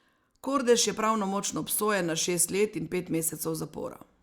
Kordež je pravnomočno obsojen na šest let in pet mesecev zapora.